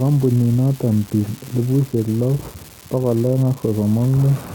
kambiinoto biik 6235